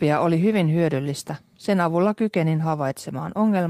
oli hyvin hyödyllistä. Sen avulla kykenin havaitsemaan ongelmani